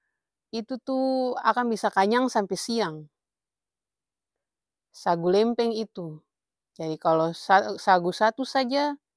itu-tuh akang bisa kanyang sampe siang sagu lempeng itu jadi kalu sa-sagu satu saja